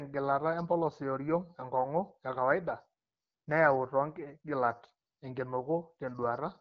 engilata empolos eoriong' enkong'u ekawaida, neyau toonkigilat enkinuku tenduata.